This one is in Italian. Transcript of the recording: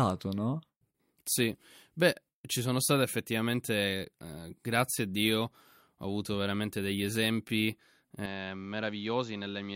no? Sì, beh, ci sono state effettivamente, eh, grazie a Dio, ho avuto veramente degli esempi eh, meravigliosi nella mia